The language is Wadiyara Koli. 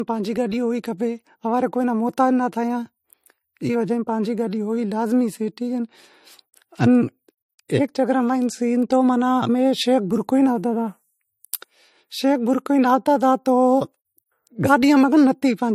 پانجی گاڈی ہونڑ کھپے، ہوارے کے رو محتاج نھ تھیواں، ای کرے پانجی گاڈی ہونڑ لازمی سے، ٹھیک اے ان ایک چکر سندھ میں ماناں شیخ بھرکیو آوی رہیا تو شیخ بھرکیو ماں آوتا زاں تو ام کن پانجی